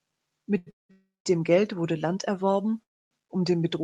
Mit dem Geld wurde Land erworben, um dem bedrohten